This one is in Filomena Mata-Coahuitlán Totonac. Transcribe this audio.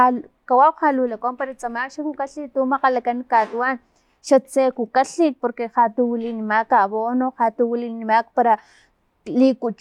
kawau lha lu lakuan pero tsama xa kukalhit tu makgalakan nak katuwan xatse kukalhit porque lhatu wilinimak abono ja tu wilinimak para licuchun